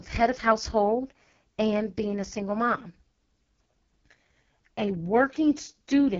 head of household and being a single mom. A working student